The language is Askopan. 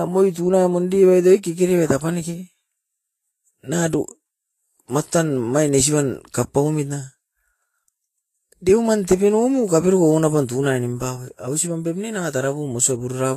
oi tunai mondi waitai kekerebet apaneke nangado matan omain nesiban kapaumit na. Deuman tapenoumu kaperoko wan apan tunai nimpaoit ausipan pep ne nanga tarabum ausa burara